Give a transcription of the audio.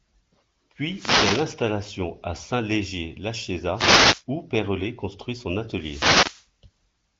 Puis vient l'installation à Saint-Légier-La Chiésaz, où Perrelet construit son atelier.